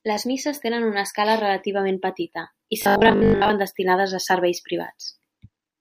Les misses tenen una escala relativament petita, i segurament anaven destinades a serveis privats.